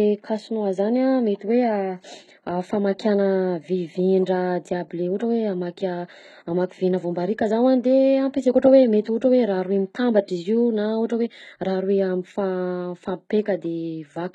casse-noix zany a mety hoe famakiàna vivin-draha jiaby le ohatra hoe hamaky a- hamaky vina voambarika zaho a de ampiasaiko, ohatra hoe mety ohatra hoe raha roy mitambatra izy io na ohatra hoe raha roy mifa- mifampipaika de vaky